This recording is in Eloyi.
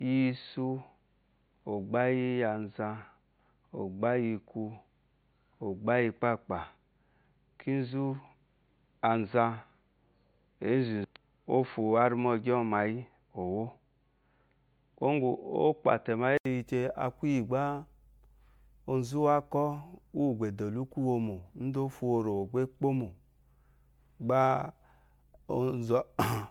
ísu, ɔ̀ gbá íyì anza, ɔ̀ gbá íyì ikwu, ɔ̀ gbá íyì ikpâkpá. Kínzú, anza, ěnzù ó fu arímɔ́gyɔ́ mayí ò wó. Ǒ kpà àtɛ̀ mayí tete, a kwùyì gbá onzu úwákɔ́ úwù gbà è dò lúkwú iwomò ǒ fu wu òròwò gbá é kpómò, gbá